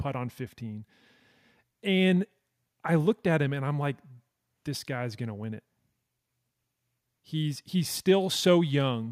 putt on 15. And I looked at him and I'm like, this guy's going to win it. He's he's still so young.